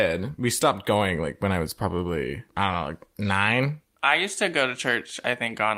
kid. We stopped going, like, when I was probably, I don't know, like nine. I used to go to church, I think, on